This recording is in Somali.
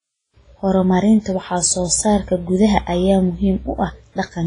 Horumarinta wax soo saarka gudaha ayaa muhiim u ah dhaqanka.